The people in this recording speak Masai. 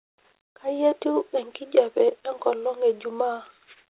kai etiu enkijape engolon e jumaa